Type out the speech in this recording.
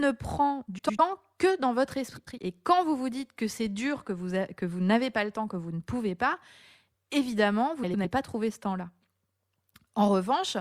ne prend du temps que dans votre esprit. Et quand vous vous dites que c'est dur, que vous, que vous n'avez pas le temps, que vous ne pouvez pas, évidemment, vous n'allez pas trouver ce temps-là. En revanche,